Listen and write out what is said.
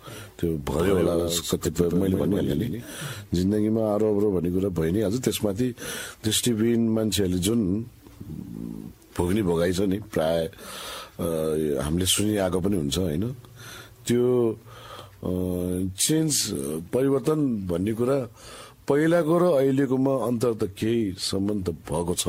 त्यो भर्यो होला कतिपय मैले भनिहालेँ नि जिन्दगीमा आरो अरो भन्ने कुरा भइ नै हाल्छ त्यसमाथि दृष्टिबिन मान्छेहरूले जुन भोग्ने भोगाइ छ नि प्राय हामीले सुनिआएको पनि हुन्छ होइन त्यो चेन्ज परिवर्तन भन्ने कुरा पहिलाको र अहिलेकोमा अन्तर त केही सम्बन्ध भएको छ